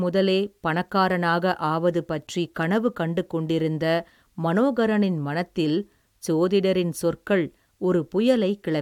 முதலே பணக்காரனாக ஆவது பற்றி கனவு கண்டு கொண்டிருந்த மனோகரனின் மனத்தில் சோதிடரின் சொற்கள் ஒரு புயலைக்